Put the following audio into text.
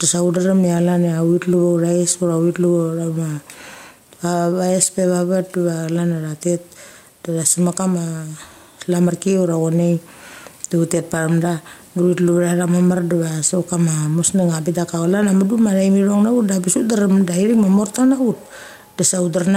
de sa ut dren ia chlan uthi tuluvatha utha thes ura uthi tulu vama es pe va vet diva chlan cha tha tet de se mek kma selamerki ura chonea. De ut tet pechamda de uthi tulu vatha tha mamar diva sevek kama museng a veng bik daka chlan a mudu ma thaem ithong necha utdeabes ut drem da ithit ma morta nech ut, de sa ut drem